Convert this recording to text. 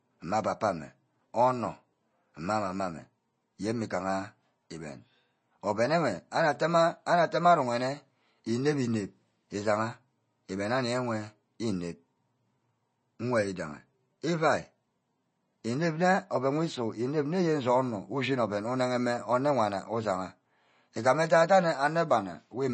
mme apapa mme, anor mme amama mey yen mmegaha igben ouen enwe abbe temeh arung neh inep-inep isungha igben ayewa inep, nwe idaghe, iuai inep nne ouen isu inep nne ushin ouen unege-mme ene wanna ushi-ha, igam edan-dan ene-bana we